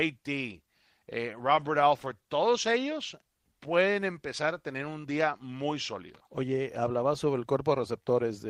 JT, eh, Robert Alford, todos ellos pueden empezar a tener un día muy sólido. Oye, hablabas sobre el cuerpo de receptores